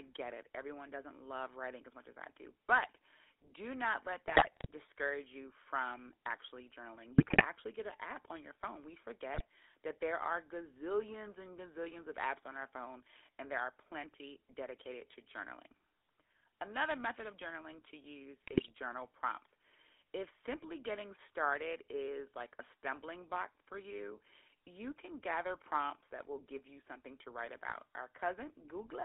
get it. Everyone doesn't love writing as much as I do. But do not let that discourage you from actually journaling. You can actually get an app on your phone. We forget that there are gazillions and gazillions of apps on our phone, and there are plenty dedicated to journaling. Another method of journaling to use is journal prompts. If simply getting started is like a stumbling block for you, you can gather prompts that will give you something to write about. Our cousin, Google,